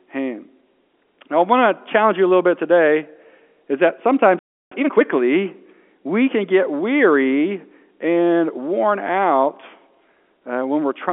hand. Now I want to challenge you a little bit today is that sometimes even quickly we can get weary and worn out uh, when we're trying